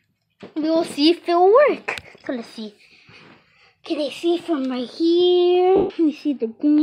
we will see if it will work. So let's see. Can I see from right here? Let me see the game.